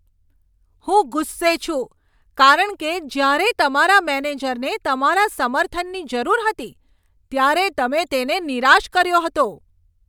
હું ગુસ્સે છું કારણ કે જ્યારે તમારા મેનેજરને તમારા સમર્થનની જરૂર હતી, ત્યારે તમે તેને નિરાશ કર્યો હતો.